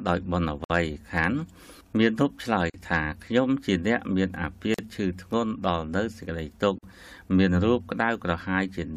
ដោយបុណ្យអ្វីខាន មានទប់ឆ្លើយថាខ្ញុំជាអ្នកមានអាពាធឈឺធ្ងន់ដល់នៅសេចក្តីទុក្ខមានរូបក្តៅក្រហាយជា